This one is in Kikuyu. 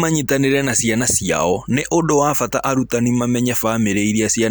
manyitanĩre na ciana ciao, nĩ ũndũ wa bata arutani mamenye famĩlĩ iria ciana